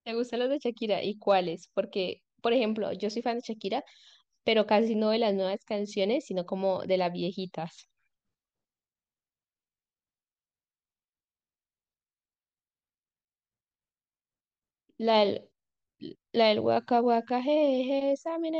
¿Te gustan los de Shakira? ¿Y cuáles? Porque, por ejemplo, yo soy fan de Shakira, pero casi no de las nuevas canciones, sino como de las viejitas. La del, la del waka waka, jeje, esa mina,